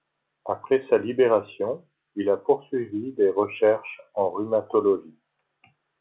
Après sa libération, il a poursuivi des recherches en rhumatologie.